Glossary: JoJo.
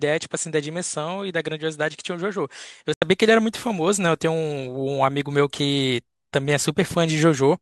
ideia, tipo assim, da dimensão e da grandiosidade que tinha o JoJo. Eu sabia que ele era muito famoso, né? Eu tenho um, um amigo meu que também é super fã de JoJo,